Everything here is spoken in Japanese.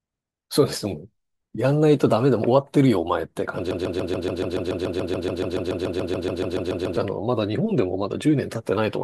そうです。もうやんないとダメでもう終わってるよ、お前って感じたのは、まだ日本でもまだ10年経ってないと思